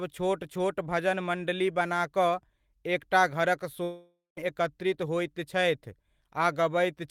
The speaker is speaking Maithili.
छोट छोट भजन मण्डली बना कऽ एकटा घरक एकत्रित होइत छथि आ गबैत